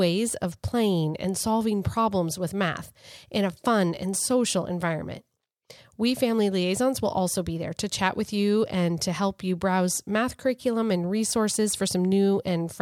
ways of playing and solving problems with math in a fun and social environment. We Family Liaisons will also be there to chat with you and to help you browse math curriculum and resources for some new and